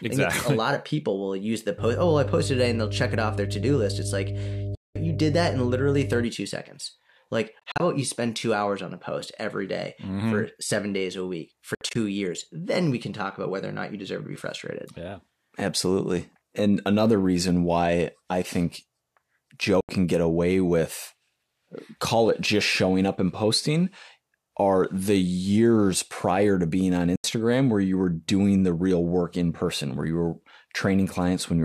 exactly. a lot of people will use the post oh well, i posted today and they'll check it off their to-do list it's like you did that in literally 32 seconds like how about you spend two hours on a post every day mm-hmm. for seven days a week for two years then we can talk about whether or not you deserve to be frustrated yeah absolutely and another reason why I think Joe can get away with call it just showing up and posting are the years prior to being on Instagram where you were doing the real work in person, where you were training clients, when you